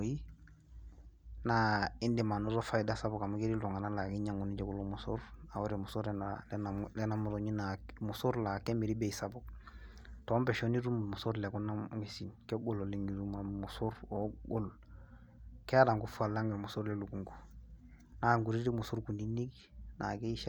naa idim anoto faida sapuk amu ketii iltunganak laa kinyiang'u ninche kulo mosor, naa ore ilmosor naa lena motonyi naa ilmosor laa kemiri bei sap